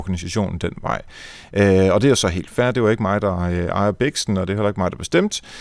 organisationen den vej. Øh, og det er så helt fair, det var ikke mig, der øh, ejer Bixen, og det er heller ikke mig, der bestemt.